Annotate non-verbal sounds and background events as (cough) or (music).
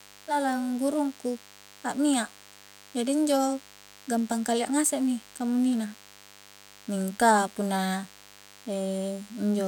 lalang gurungku akmia, jadi injo gampang kalia ngasek mi kamuninna, mingka punna (hesitation) injo